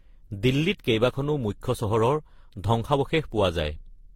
দিল্লীত কেইবাখনো মুখ্য চহৰৰ ধ্বংসাবশেষ পোৱা যায়।